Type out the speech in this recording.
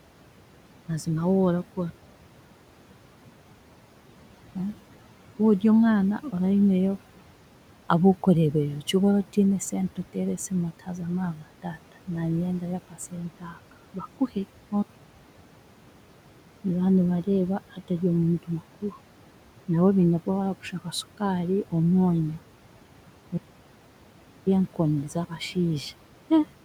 mazima woorakora, wooryo omwana oraba oineyo ab'okukureebeerera okiba otiine esente oteera esimu oti haza maama, taata naaniinyendayo aka sente aka bakuhe, konka niba nibareeba hati ori omuntu muukuru nabo biine kuba barakushaba sukaari, omwonyo, enkoni z'abashiija